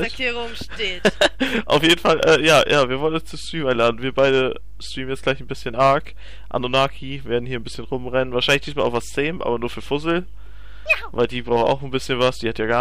steht. Auf jeden Fall, äh, ja, ja, wir wollen uns zu Stream einladen. Wir beide streamen jetzt gleich ein bisschen Ark. Anunnaki werden hier ein bisschen rumrennen. Wahrscheinlich diesmal auch was Same, aber nur für Fussel. Ja. Weil die braucht auch ein bisschen was, die hat ja gar